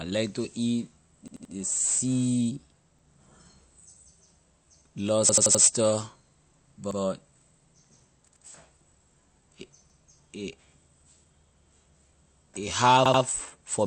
I like to eat ley sea lobster but a a hard for